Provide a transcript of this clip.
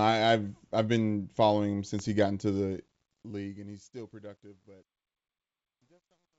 I, I've I've been following him since he got into the league, and he's still productive, but he does something to